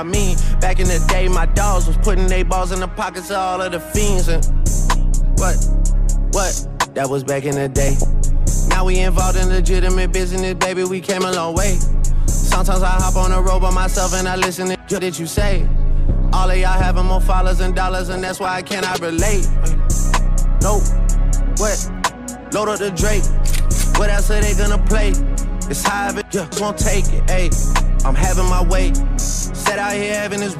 mean? Back in the day, my dogs was putting their balls in the pockets of all of the fiends. And what? What? That was back in the day. Now we involved in legitimate business, baby. We came a long way. Sometimes I hop on the road by myself and I listen to what did you say. All of y'all having more followers and dollars, and that's why I cannot relate. Nope. What? Load up the Drake. What else are they gonna play? It's high, but yeah, won't take it. Hey, I'm having my way. Set out here having his